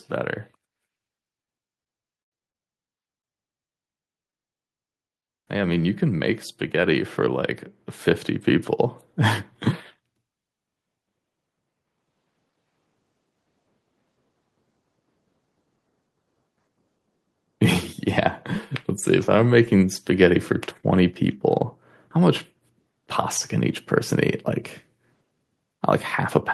better. Hey, I mean, you can make spaghetti for like 50 people. Yeah. Let's see. If I'm making spaghetti for 20 people, how much pasta can each person eat? Like, like half a